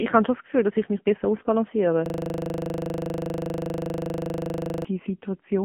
Ich habe schon das Gefühl, dass ich mich besser ausbalanciere die Situationen